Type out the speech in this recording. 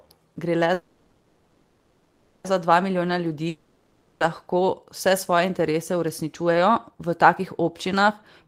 Gre le za dva milijona ljudi, lahko vse svoje interese uresničujejo v takih občinah,